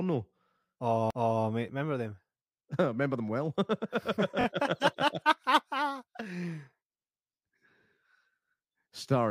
porno. Oh, mate, remember them? remember them well. Starring